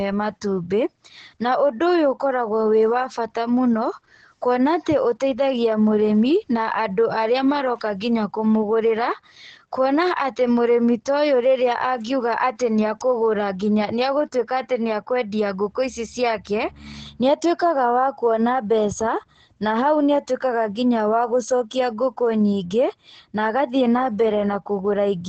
matumbĩ. Na ũndũ ũyũ ũkoragwo wĩ wa mbata mũno, kuona atĩ ũteithagia mũrĩmi na andũ arĩa maroka nginya kũmũgũrĩra, kuona ta mũrĩmi ta ũyũ rĩrĩa angiuga atĩ nĩ akũgũra nginya, nĩ agũtuĩka atĩ nĩ akwendia ngũkũ ici ciake nĩ atuĩkaga wa kuona mbeca, na hau nĩ atuĩkaga nginya wa gũcokia ngũkũ nyingĩ, na agathiĩ na mbere na kũgũra ingĩ